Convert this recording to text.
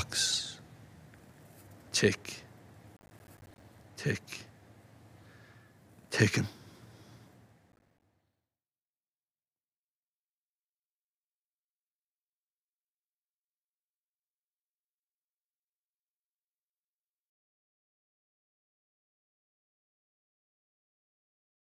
Clocks tick, tick, ticking.